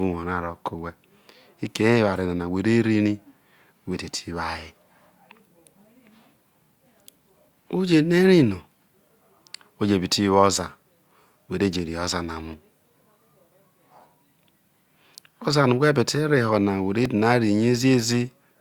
uwor ra ro̱ke̱ owhe̱ fikiere eware nana a where rri rai whe̱ te ti wo oye u je no ere no who je bi tiwo oza whe re je rri oza na mu oza no̱ whe̱ bete re̱ho̱ na whe̱ re̱ dina rri rie zi za